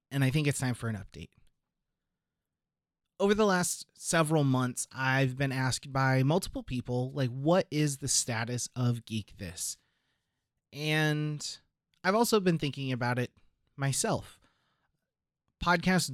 and I think it's time for an update. Over the last several months, I've been asked by multiple people, like, what is the status of Geek This? And I've also been thinking about it myself. Podcasts